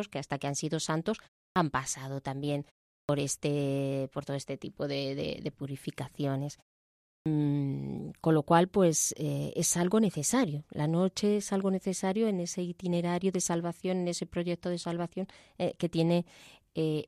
que hasta que han sido santos han pasado también por, este, por todo este tipo de, purificaciones. Mm, con lo cual, pues eh, es algo necesario. La noche es algo necesario en ese itinerario de salvación, en ese proyecto de salvación eh, que tiene eh,